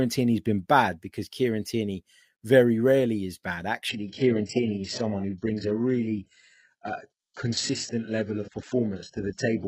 Tierney's been bad because Kieran Tierney very rarely is bad. Actually, Kieran Tierney is someone who brings a really uh, consistent level of performance to the table